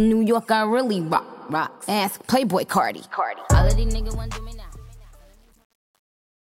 New York, I really rock rocks. Ask Playboi Carti. Carti. All of these niggas want do me now. Do me now. Sending these hoes like it's do me out.